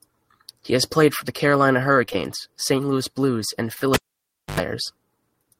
He has played for the Carolina Hurricanes, Saint Louis Blues and Philadelphia Flyers.